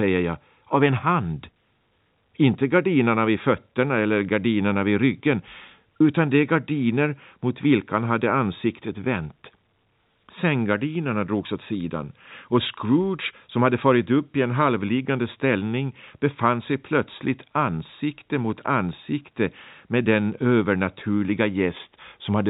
säger jag, av en hand. Inte gardinerna vid fötterna eller gardinerna vid ryggen utan de gardiner mot vilka han hade ansiktet vänt Sänggardinerna drogs åt sidan och Scrooge, som hade farit upp i en halvliggande ställning, befann sig plötsligt ansikte mot ansikte med den övernaturliga gäst som hade